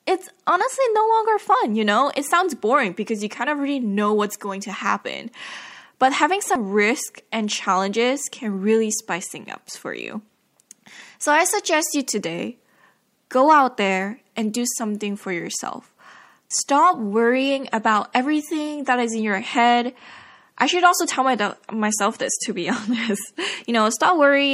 it's honestly no longer fun, you know? It sounds boring because you kind of already know what's going to happen. But having some risk and challenges can really spice things up for you. So I suggest you today go out there and do something for yourself. Stop worrying about everything that is in your head. I should also tell my, myself this, to be honest. You know, stop worrying,